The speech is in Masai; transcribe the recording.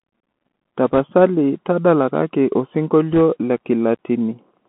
tapasali tadalakaki osingolio le kilatini